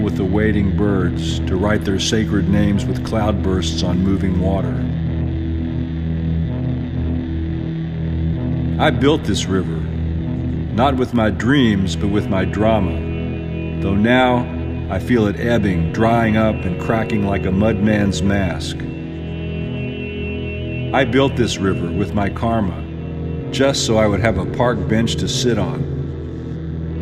with the waiting birds to write their sacred names with cloudbursts on moving water. I built this river not with my dreams, but with my drama. Though now, I feel it ebbing, drying up, and cracking like a mudman's mask. I built this river with my karma, just so I would have a park bench to sit on